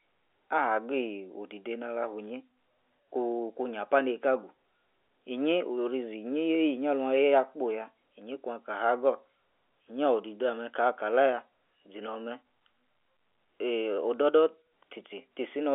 ahagii odidei nala fu-inyi ku-kuh-nyiapa neika-gu. inyi orizi, inyi-yeiyi-nyi aduan yeiyah akpo-yah inyi-kuan kahagor, inyi oh-didei kuan ka lah yah, zinor meh, eeeh odor-dor tchi-tchi tisi nor